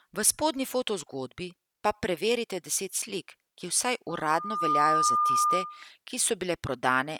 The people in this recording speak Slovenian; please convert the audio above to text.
V spodnji fotozgodbi pa preverite deset slik, ki vsaj uradno veljajo za tiste, ki so bile prodane